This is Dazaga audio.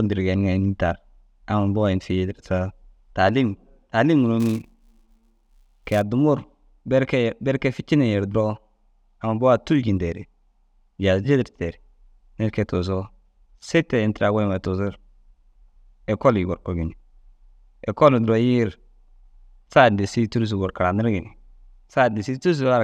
du geeniŋa înni tar? Aŋ boo ru ini fi yidirtiraa taalîm. Taalîm nuruu înni? Ke- i addi muu ru berke ye berke ficin nu yerdiroo amma ba tûljindeere jag- jidirteere belke tigisoo site ini tira goyima tigisoo ru ekol yugurukugi ni ekoluu duro yii ru sa disii tûrusuu gor karanirigi ni sa disii tûrusuu gor